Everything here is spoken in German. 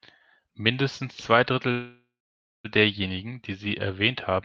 Mindestens zwei Drittel derjenigen, die Sie erwähnt haben,